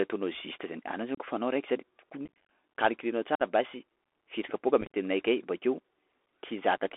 ataonao juste zany, anao zany koafa anao reky zany tokony calculenao tsara basy firy kapoka mety aminakay, bakeo ty zaka ty